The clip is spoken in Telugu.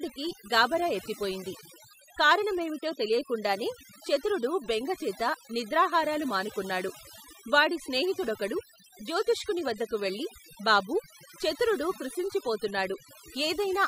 గాభరాఎత్తిపోయింది కారణమేమిటో తెలియకుండానే చతురుడు బెంగచేత నిద్రాహారాలు మానుకున్నాడు వాడి స్నేహితుడొకడు జ్యోతిష్కునివద్దకు వెళ్లి బాబూ, చతురుడు కృశించిపోతున్నాడు ఏదైనా